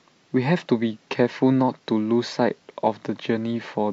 we have to be careful not to lose sight of the journey for the